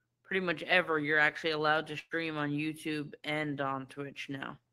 pretty much ever, you're actually allowed to stream on YouTube and on Twitch now.